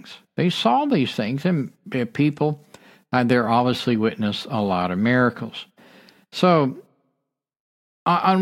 They saw these things, and people, uh, they're obviously witnessed a lot of miracles. So, uh, on